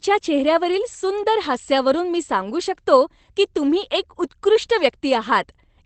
चेहऱ्यावरील सुंदर हास्यावरून मी सांगू शकतो की तुम्ही एक उत्कृष्ट व्यक्ती आहात,